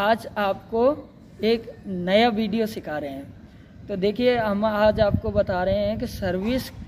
आज आपको एक नया वीडियो सिखा रहे हैं तो देखिए हम आज आपको बता रहे हैं कि सर्विस